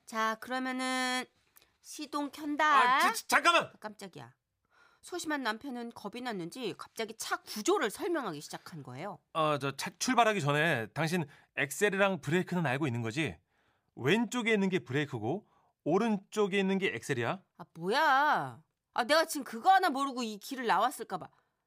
자, 그러면은 시동 켠다. 아, 지, 잠깐만. 아, 깜짝이야. 소심한 남편은 겁이 났는지 갑자기 차 구조를 설명하기 시작한 거예요. 아, 어, 저차 출발하기 전에 당신 엑셀이랑 브레이크는 알고 있는 거지? 왼쪽에 있는 게 브레이크고 오른쪽에 있는 게 엑셀이야. 아, 뭐야? 아, 내가 지금 그거 하나 모르고 이 길을 나왔을까 봐.